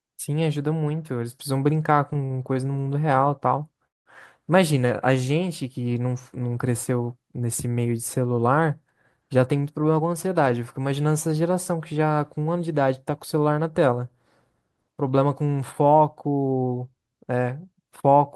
Sim, ajuda muito. Eles precisam brincar com coisa no mundo real e tal. Imagina, a gente que não, f- não cresceu nesse meio de celular já tem muito problema com ansiedade. Eu fico imaginando essa geração que já com um ano de idade tá com o celular na tela. problema com foco, é, foco,